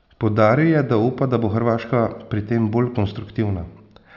Poudaril je, da upa, da bo Hrvaška pri tem bolj konstruktivna.